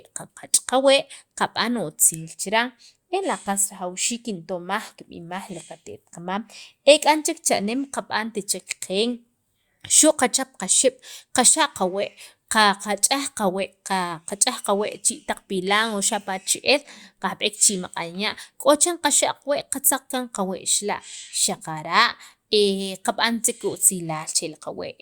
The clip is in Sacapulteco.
qaqach' qawee kib'an otziil chiran ela' qas rajawxiik kintomaj kikb'imaj li qate't qamam ek'an cha'nem qab'ant chek qeen xu' qachap qaxeb' qaxe' qawee' qaqa qach'aj qawee' qach'aj qawee' chi' taq pilan o xapa' che'el k'o kajb'eek chi' maq'an ya' k'o chiran qaxa' qawee' qatzaq kaan qawee' chila' xaqara' qab'ant chek otzilaal che qawee'